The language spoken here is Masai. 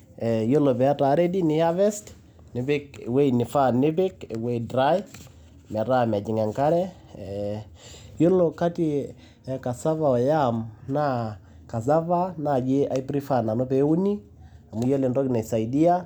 Ore pee etaa ready ni harvest nipik ewueji neifaa nipik ewueji dry. Metaa mejing enkare. Yiolo kati e cassava o yams, naa cassava naaji nanu i prefer pee euni amu iyiolo entoki naisaidia